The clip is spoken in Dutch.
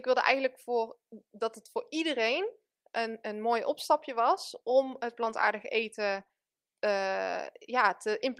wilde eigenlijk voor, dat het voor iedereen een, een mooi opstapje was om het plantaardig eten eh, ja, te